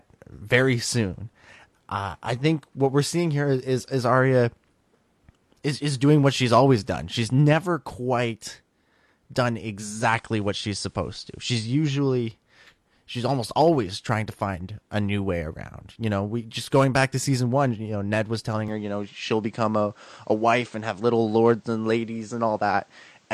very soon. Uh, I think what we're seeing here is is, is Arya is is doing what she's always done. She's never quite done exactly what she's supposed to. She's usually she's almost always trying to find a new way around. You know, we just going back to season one, you know, Ned was telling her, you know, she'll become a, a wife and have little lords and ladies and all that.